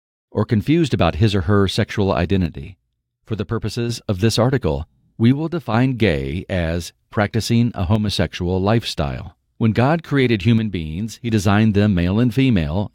or confused about his or her sexual identity. For the purposes of this article, we will define gay as practicing a homosexual lifestyle. When God created human beings, He designed them male and female